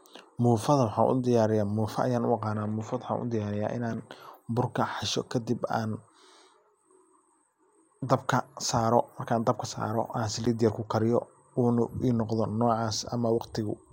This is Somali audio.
mufada waxa udiyriya, mufaa ayan ugaqana, mufada waxan udiyariya, burka xasho kadib aan dabka saro, markan dabka saro an salit yar kukariyo, una inogdo nocas ama wagtigi